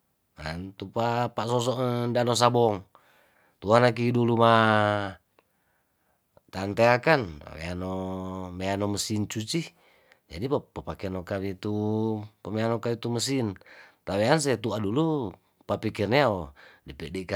antupa pasoso dano sabong tuaneki duluma tanteakan daweano meano mesin cuci jadi papakeno kawi tu pameano kawe tu mesin tawean se tua dulu papikir neo depe di